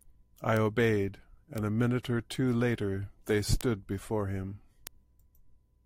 I obeyed, and a minute or two later they stood before him.